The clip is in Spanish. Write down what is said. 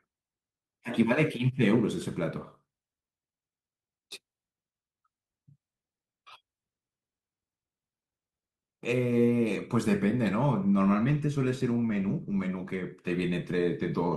Aquí vale 15 euros ese plato. Eh, pues depende, ¿no? Normalmente suele ser un menú, un menú que te viene entre entre dos,